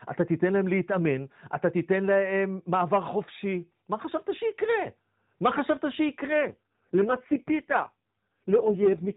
אתה תיתן להם להתאמן, אתה תיתן להם מעבר חופשי. מה חשבת שיקרה? מה חשבת שיקרה? למה ציפית? לאויב